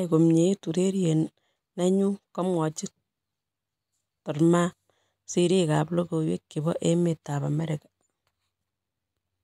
komyeit ureriet neyun' komwachi Thurman siriik ab logoiwek chebo emet ab America